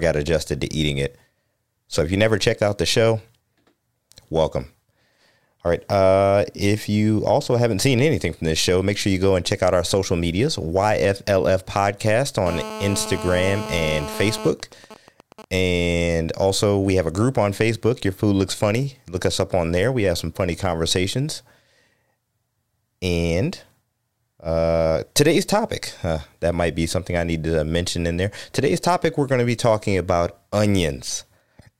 got adjusted to eating it. So if you never checked out the show, welcome. All right. Uh, if you also haven't seen anything from this show, make sure you go and check out our social medias YFLF Podcast on Instagram and Facebook. And also, we have a group on Facebook. Your food looks funny. Look us up on there. We have some funny conversations. And uh, today's topic uh, that might be something I need to mention in there. Today's topic, we're going to be talking about onions